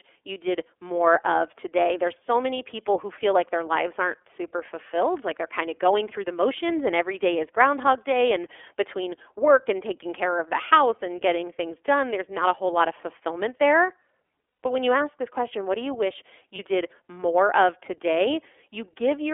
you did more of today? There's so many people who feel like their lives aren't super fulfilled, like they're kind of going through the motions and every day is Groundhog Day. And between work and taking care of the house and getting things done, there's not a whole lot of fulfillment there. But when you ask this question, what do you wish you did more of today? You give